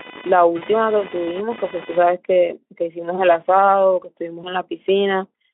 la última que tuvimos, que pues tú sabes que, que hicimos el asado, que estuvimos en la piscina,